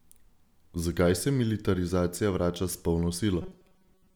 Zakaj se militarizacija vrača s polno silo?